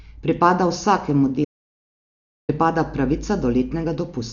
Pripada vsakemu pripada pravica do letnega dopusta.